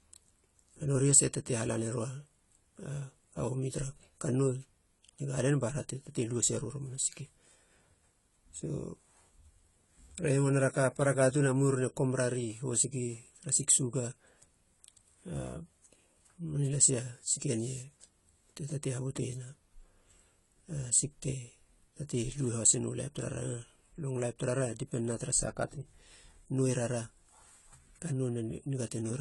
nori hase tatei hala nario a ka omi. Tara kannou i gaden bara te tatei lu hasero nonei a siki, so re hengo nera ka para katuun a mou ren e kom rari i hosiki tara sik suka a nonei lasi a sike ni te tatei habute iena a sik te tatei lu hasenu laip tarara, long laip tarara depen na tara sahaka te noueierara, kannou a niga te